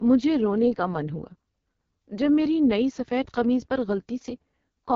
مجھے رونے کا من ہوا جب میری نئی سفید قمیص پر غلطی سے